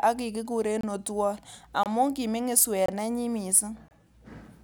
ak kikikure Othuol. amu kimingin suet nenyi missing.